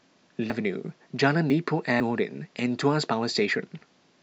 Li Po Avenue Jalan Noordin and Tuas Power Station